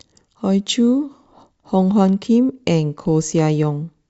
Hoey Choo Wong Hung Khim and Koeh Sia Yong